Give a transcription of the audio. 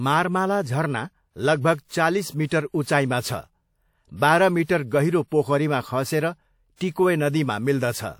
मार्माला झरना लगभग चालिस मिटर उचाइमा छ, बाह्र मिटर गहिरो पोखरीमा खसेर टिकोय नदीमा मिल्दछ।